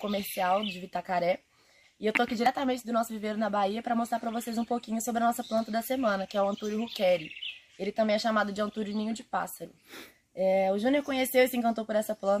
comercial de Vitacaré. E eu tô aqui diretamente do nosso viveiro na Bahia para mostrar para vocês um pouquinho sobre a nossa planta da semana, que é o Antúrio ruqueri. Ele também é chamado de Antúrio ninho de pássaro. É, o Júnior conheceu e se encantou por essa planta